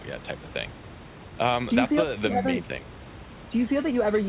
yet, type of thing. Um, that's the, the ever, main thing. Do you feel that you ever